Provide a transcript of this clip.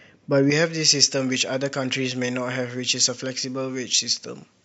but we have this system which other countries may not have which is a flexible wage system